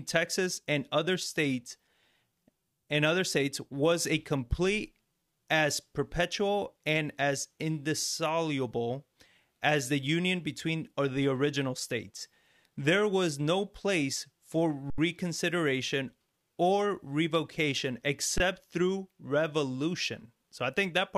Texas and other states and other states was a complete as perpetual and as indissoluble as the union between or the original states. There was no place for reconsideration or revocation except through revolution. So I think that